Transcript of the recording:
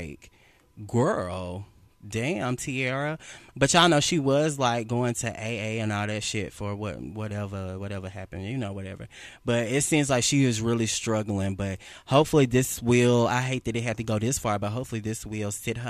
Like, girl, damn, Teairra. But y'all know she was like going to AA and all that shit for what whatever whatever happened, you know, whatever. But it seems like she is really struggling. But hopefully this will I hate that it had to go this far, but hopefully this will sit her